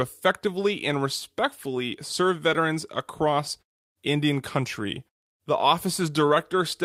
effectively and respectfully serve veterans across Indian country. The office's director,